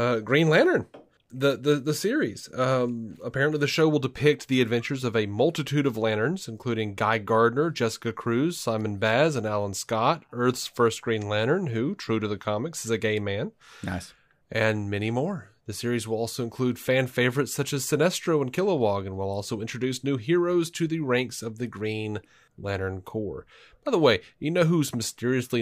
uh, Green Lantern the, the, the series. Um, apparently, the show will depict the adventures of a multitude of lanterns, including Guy Gardner, Jessica Cruz, Simon Baz, and Alan Scott, Earth's first Green Lantern, who, true to the comics, is a gay man. Nice. And many more. The series will also include fan favorites such as Sinestro and Kilowog, and will also introduce new heroes to the ranks of the Green Lantern Corps. By the way, you know who's mysteriously